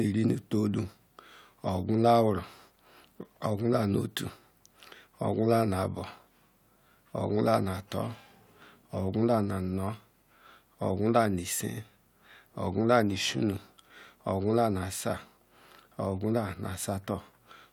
iri nu tolu ogun laru ogun laru nu otu ogun laru nu abo ogun laru nu atol ogun laru nu anu ogun laru nu isin ogun laru nu ishinu ogun laru nu asa ogun laru nu asatol